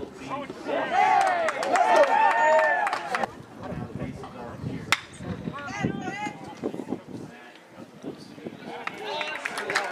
be. Oh,